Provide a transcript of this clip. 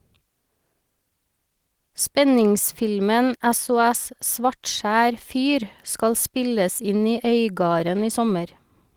Spenningsfilmen "SOS - Svartskjær fyr" skal spilles inn i Øygarden i sommer.